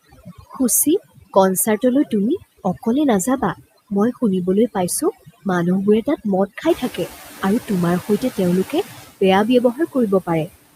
শুচি, কনছাৰ্টলৈ তুমি অকলে নাযাবা। মই শুনিবলৈ পাইছোঁ মানুহবোৰে তাত মদ খাই থাকে আৰু তোমাৰ সৈতে তেওঁলোকে বেয়া ব্যৱহাৰ কৰিব পাৰে।